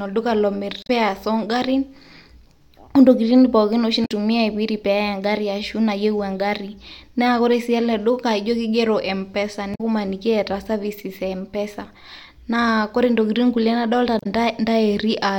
olduka lomir spares ogarrin, ontokiting oshi pookin naitumiai teniripeyai egarri ashu nayieu egarri. Na ore si ele duka, jo kigero mpesa. emaniki eeta services e mpesa. Na kore ntokiting kulie nadolta, ntairri,